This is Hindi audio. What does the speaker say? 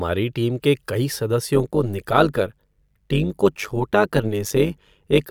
हमारी टीम के कई सदस्यों को निकालकर टीम को छोटा करने से एक